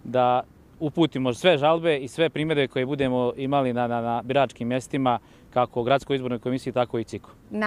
da uputimo sve žalbe i sve primjere koje budemo imali na biračkim mjestima kako u Gradskoj izbornoj komisiji, tako i CIKU. Na